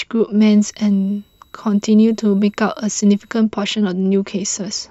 groups men and continued to make up a significant proportion of new cases